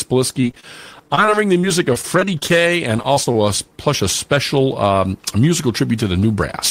Polisky honoring the music of Freddie Kay and also a plus a special um, musical tribute to the New Brass.